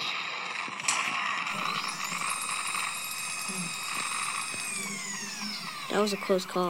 That was a close call.